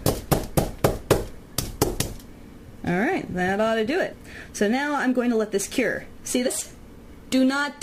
Alright, that ought to do it. So now I'm going to let this cure. See this? Do not